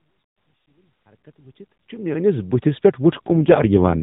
ہنٛزٕ خۄش یونہِ حرکتہٕ ٗوچھتھ چھ میٲنس بٗتھس پیٹھ وُٹھکمجار یوان۔